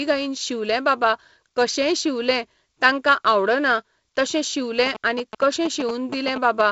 घाईन शिंवले बाबा कशेय शिंवले तांकां आवडना तशें शिंवलें आनी कशें शिंवून दिले बाबा